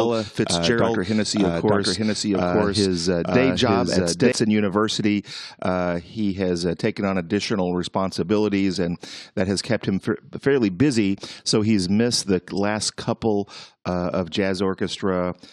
Ella Fitzgerald, uh, Dr. Hennessy, of course, uh, his uh, day job at Stetson University. Uh, he has uh, taken on additional responsibilities, and that has kept him fa- fairly busy. So he's missed the last couple uh, of jazz orchestra